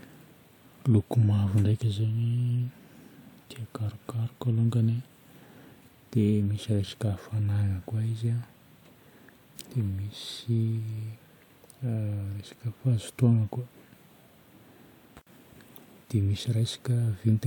Loko mavo ndraika zagny tia karokaroka alongany, dia misy resaka hafagnana koa izy, dia misy resaka fahazotoagna koa, dia misy resaka vintana